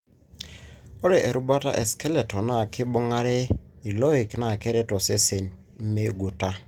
ore erubata e skeleton na kibungare iloik na keret osesen meiguta.